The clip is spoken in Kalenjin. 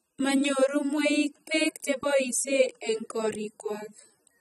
Manyoru mweik peek che poisyei eng' korikwak